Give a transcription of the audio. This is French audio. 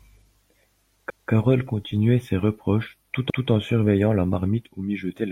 Carole continuait ses reproches tout en surveillant la marmite où mijotait le